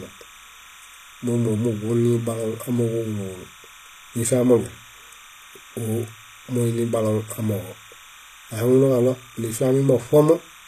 Mómo mugũ nibaloŋ amooġo úlu úlu. Nifiamonge, óo, moinibaloŋ amooġo. Ahaŋunuġaɭo nifiamimoṗomo,